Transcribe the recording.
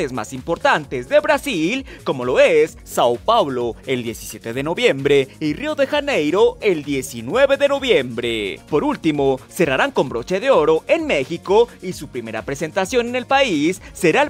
más importantes de Brasil, como lo es Sao Paulo el 17 de noviembre y Río de Janeiro el 19 de noviembre. Por último, cerrarán con broche de oro en México y su primera presentación en el país será el